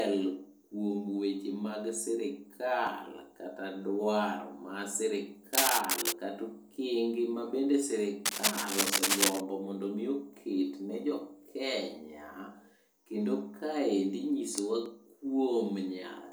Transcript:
kuom weche mag sirikal kata dwaro ma sirikal kata okenge mabende sirikal osegombo mondo omi oketne jokenya. Kendo kaendi inyisowa kuom